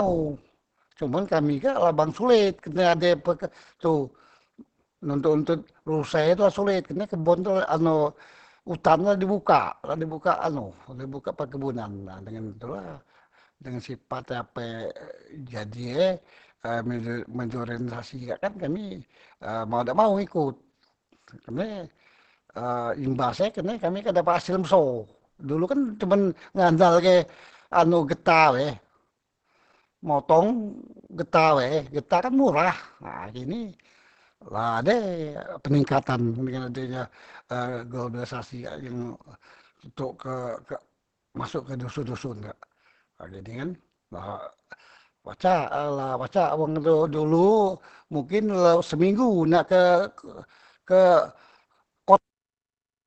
mau cuman kami kak la bang sulit, karne ade peke tu nontot- nontot ruse tu la solet karne kebon tu la anu utan tu la di buka, la di buka anu perkebunan nah tu la dengan sipat e ape jadi e mo moderen sasi kak kan kami e mau dak mau ikot, kerne e imbas e kerne kami kan dapat asel yang beso dulu kan cuman ngandal ke getah be, motong getah bae, getah kan murah, nah kini la ade peningkatan dengan adenya e globalisasi kak yang untok ke masok ke doson- doson kak, nah jadi kan pacak la pacak wong tu dulu mungkin la seminggu nak ke ke ke kota